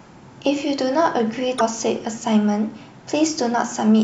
if you do not agree aforesaid assignment please do not submit